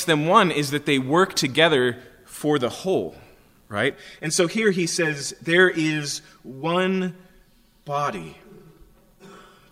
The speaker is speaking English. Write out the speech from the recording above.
them one is that they work together for the whole, right? And so here he says, there is one body.